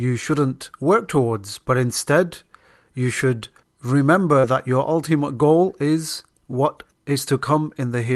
you shouldn't work towards, but instead you should remember that your ultimate goal is what is to come in the